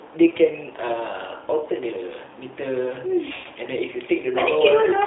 they can uh alter the meter and then if you take the normal one ah